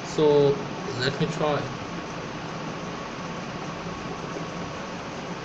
So let me try.